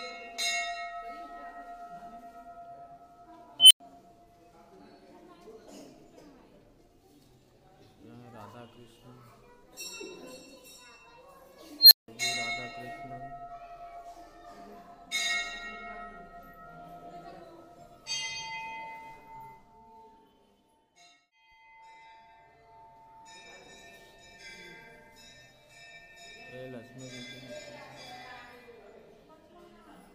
है राधा कृष्ण राधा कृष्ण